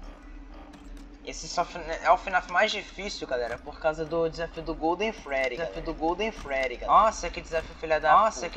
Esse só é o final mais difícil, galera, por causa do desafio do Golden Freddy, galera. Nossa, que desafio filha da puta.